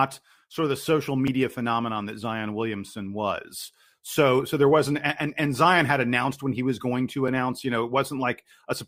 sort of the social media phenomenon that Zion Williamson was. So so there wasn't an, and, and Zion had announced when he was going to announce, you know, it wasn't like a